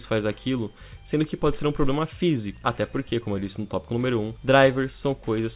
faz aquilo, sendo que pode ser ser um problema físico, até porque, como eu disse no tópico número 1, drivers são coisas